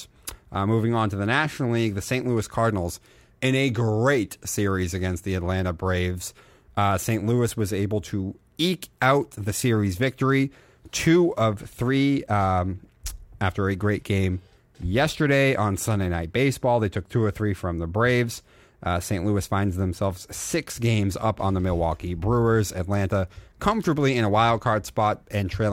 Uh, moving on to the National League, the St. Louis Cardinals in a great series against the Atlanta Braves. Uh, St. Louis was able to eke out the series victory two of three um, after a great game yesterday on Sunday Night Baseball. They took two or three from the Braves. Uh, St. Louis finds themselves six games up on the Milwaukee Brewers. Atlanta comfortably in a wild card spot and trailing